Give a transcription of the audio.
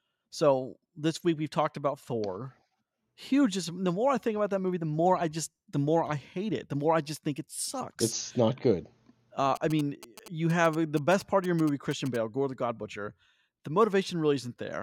so this week we've talked about Thor. Huge. is the more I think about that movie, the more I just, the more I hate it. The more I just think it sucks. It's not good. Uh, I mean, you have uh, the best part of your movie, Christian Bale, Gorr the God Butcher. The motivation really isn't there.